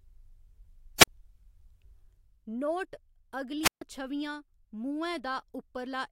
note अगलियां छवियां मूहैं दा उप्परला